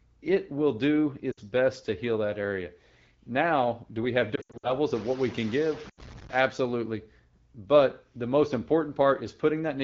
it will do its best to heal that area. Now, do we have different levels of what we can give? Absolutely. But the most important part is putting that